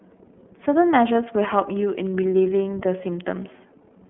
certain measures will help you in relieving the symptoms